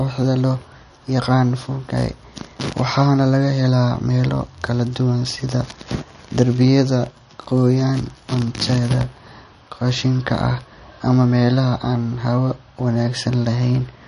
kooxda loo yaqaan fungi, waxaana laga helaa meelo kala duwan sida derbiyada qoyan, cuntada qashinka ah, ama meelaha aan hawo wanaagsan lahayn.